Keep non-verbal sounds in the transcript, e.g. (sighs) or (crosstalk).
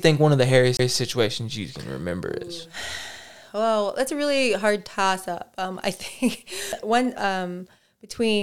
think one of the hairiest situations you can remember is? (sighs) Well, that's a really hard toss up. Um, I (laughs) think one um, between